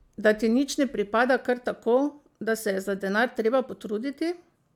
Da ti nič ne pripada kar tako, da se je za denar treba potruditi?